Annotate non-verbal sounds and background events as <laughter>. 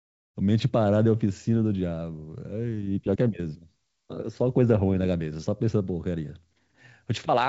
<laughs> mente parada é a oficina do diabo. Ai, E pior que é mesmo. Só coisa ruim na cabeça, só pensa porcaria. Vou te falar.